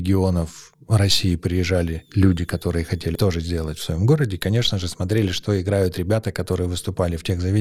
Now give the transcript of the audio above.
регионов России приезжали люди, которые хотели тоже сделать в своем городе, конечно же, смотрели, что играют ребята, которые выступали в тех